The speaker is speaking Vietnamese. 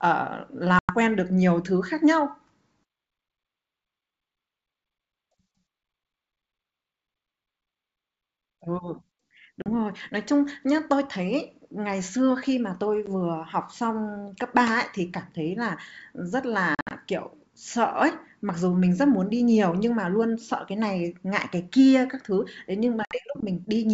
ờ, làm quen được nhiều thứ khác nhau. Ừ. Đúng rồi, nói chung nhá, tôi thấy ngày xưa khi mà tôi vừa học xong cấp 3 ấy, thì cảm thấy là rất là kiểu sợ ấy, mặc dù mình rất muốn đi nhiều nhưng mà luôn sợ cái này, ngại cái kia các thứ. Thế nhưng mà đến lúc mình đi